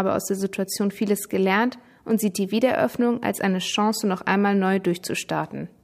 habe aus der Situation vieles gelernt und sieht die Wiedereröffnung als eine Chance, noch einmal neu durchzustarten.